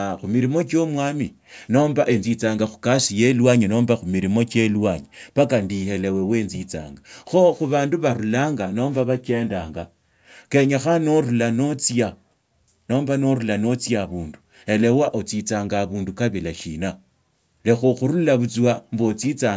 mmilimo chio omwami nomba khumilimo chio iwanyi. Mpaka nditieleavwo tnzitsanga kho khubandu barslanga nomba bachendanga kenyekha norsla notsia nomba norsla notsia abundu elewa otsitsanga abandu kabila shina lekha khurura buts wa mbu otsianga